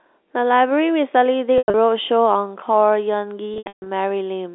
the library recently did a roadshow on Khor Ean Ghee and Mary Lim